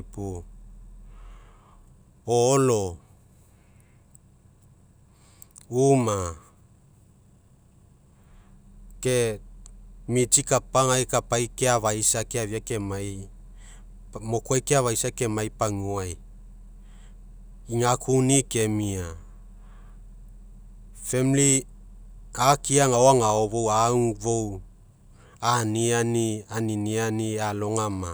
puo o'olo, uma ke mitsi kapa gai kapai keafaisa keafia kemai, mokuai keafaisa kemai paguai, igakuni'i kemia, famili a'akia agao, agaofou, agufou, aniani, aniniani, a'alogama.